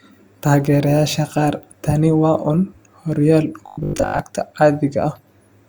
Taageerayaasha qaar, tani waa uun horyaal kubbadda cagta caadiga ah.